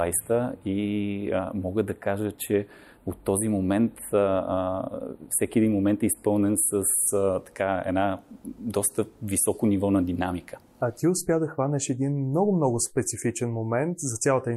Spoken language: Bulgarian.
2020 и а, мога да кажа, че от този момент, а, а, всеки един момент е изпълнен с а, така една доста високо ниво на динамика. А ти успя да хванеш един много-много специфичен момент за цялата